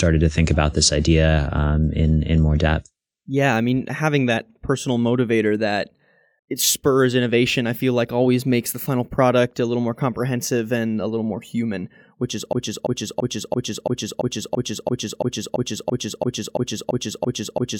started to think about this idea um, in, in more depth. Yeah. I mean, having that personal motivator that it spurs innovation, I feel like always makes the final product a little more comprehensive and a little more human, which is always